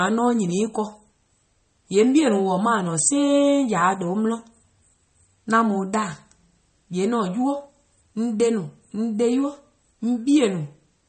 :dao :mor 'on nyni 'o eh ken, :yee' 'on 'bei' :on :ne 'on :ne-a same yard :due' 'di :yee' 'an mu-uh 'da-a', :yee' 'an 'nynuu:, 'on 'de 'i, 'an 'de-di'-a 'i, 'on 'bei', 'an mu-a 'o a 'yle 'we-eh :daa eh-: 'on 'wluh-dih'.